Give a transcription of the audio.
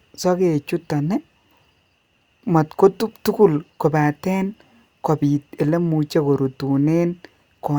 sogeek chuton iih maat kotuub tugul kobaten kobiit yemuche korutunen